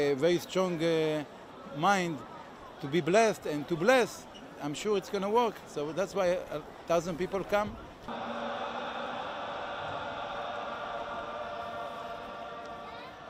very strong uh, mind to be blessed and to bless. I'm sure it's going to work. So that's why a thousand people come.